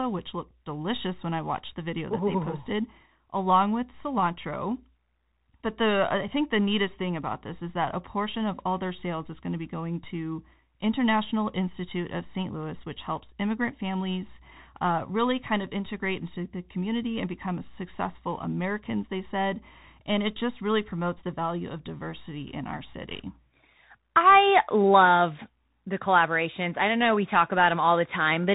which looked delicious when I watched the video that Ooh. they posted, along with cilantro. But the I think the neatest thing about this is that a portion of all their sales is going to be going to International Institute of St. Louis, which helps immigrant families uh, really kind of integrate into the community and become successful Americans, they said. And it just really promotes the value of diversity in our city. I love the collaborations. I don't know, we talk about them all the time, but